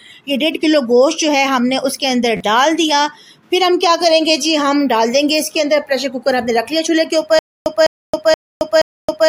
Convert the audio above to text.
ये डेढ़ किलो गोश्त जो है हमने उसके अंदर डाल दिया फिर हम क्या करेंगे जी हम डाल देंगे इसके अंदर प्रेशर कुकर हमने रख लिया चूल्हे के ऊपर